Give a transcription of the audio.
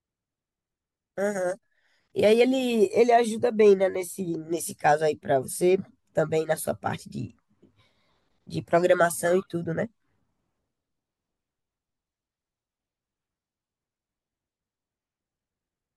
aham. E aí ele, ele ajuda bem, né? Nesse, nesse caso aí pra você, também na sua parte de, de programação e tudo, né?